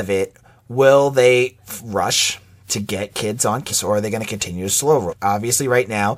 of it, will they rush? to get kids on campus, or are they going to continue to slow roll Obviously, right now,